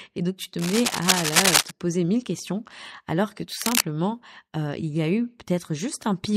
et donc tu te mets à là, te poser mille questions, alors que tout simplement, euh, il y a eu peut-être juste un